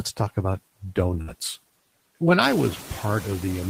talk about donuts. When I was part of the